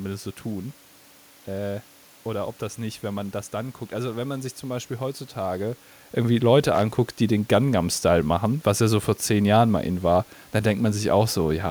zumindest so tun. Äh, oder ob das nicht, wenn man das dann guckt. Also wenn man sich zum Beispiel heutzutage irgendwie Leute anguckt, die den Gangnam-Style machen, was ja so vor zehn Jahren mal in war, dann denkt man sich auch so, ja,